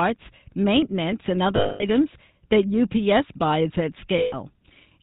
maintenance, and other items that UPS buys at scale.